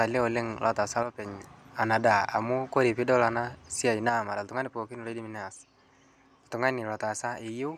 naleng' oleng' lataasa lopeny ena daa amu koree pidol enaa siai naa mara neme oltung'ani pookin neyas. Oltung'ani lotaasa eyieu